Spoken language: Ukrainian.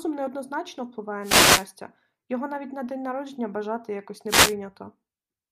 неоднозначно впливає на щастя, його навіть на день народження бажати якось не прийнято.